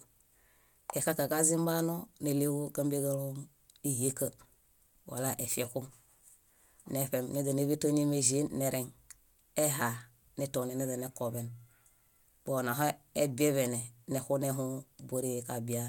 Exaka kazimbanoo néɭeġuġambeġalom íhieka wala efieku. Neṗem naźa néḃe toañameĵien nereŋ. Eĥa netonen naźanekoḃen boonaho ebieḃene nexunehũu bóree kabia